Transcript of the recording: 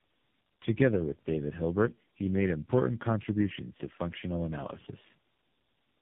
Together with David Hilbert he made important contributions to functional analysis.